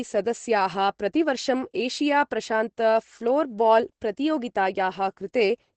सदस्याः प्रतिवर्षम् एशिया प्रशान्त फ्लोरबॉल प्रतियोगितायाः कृते